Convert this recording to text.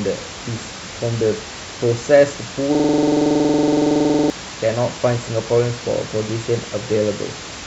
the from the processed pool cannot find Singaporeans for a position available